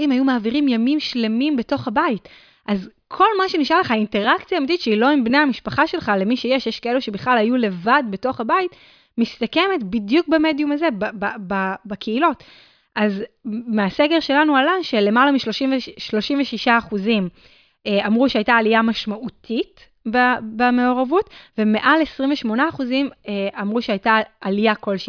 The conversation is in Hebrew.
היו מעבירים ימים שלמים בתוך הבית. אז כל מה שנשאר לך, האינטראקציה האמיתית שהיא לא עם בני המשפחה שלך, למי שיש, יש כאלו שבכלל היו לבד בתוך הבית, מסתכמת בדיוק במדיום הזה, ב- ב- ב- בקהילות. אז מהסגר שלנו עלה שלמעלה מ-36 אחוזים. אה, אמרו שהייתה עלייה משמעותית במעורבות, ומעל 28 אחוזים אה, אמרו שהייתה עלייה כלשהי,